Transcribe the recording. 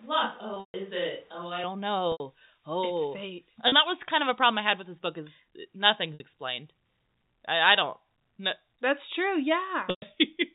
luck oh is it oh i don't know oh it's fate and that was kind of a problem i had with this book is nothing's explained i, I don't no, that's true yeah like